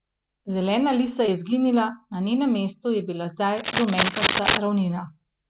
Zelena lisa je izginila, na njenem mestu je bila zdaj rumenkasta ravnina.